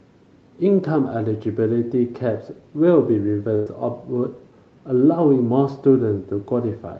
income eligibility caps will be revised upward allowing more student to qualify